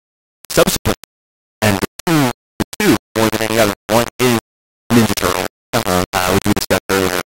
uh, subsequently and the two the two more than any others. One is Ninja Turtles, uh-huh. uh, which we discussed earlier,